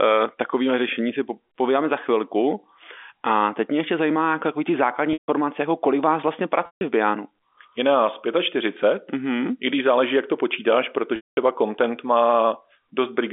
takovým řešení, si povídáme za chvilku. A teď mě ještě zajímá jako takový ty základní informace, jako kolik vás vlastně pracuje v Bianu. Je nás 45, mm-hmm. i když záleží, jak to počítáš, protože třeba content má dost